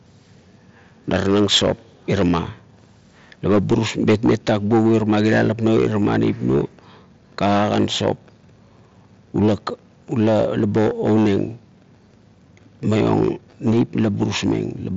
naranang sop irama. Leba burus betmeng tatak buogup irama kilalap irama neip nuo kagaka op ula "ka" laba